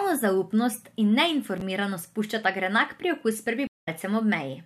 Ravno zaupnost in neinformiranost puščata grenak priokus prebivalcem ob meji.